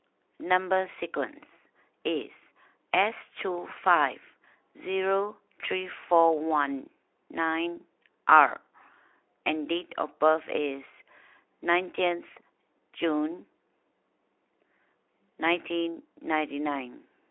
number sequence is S two five zero three four one nine R and date of birth is nineteenth June nineteen ninety nine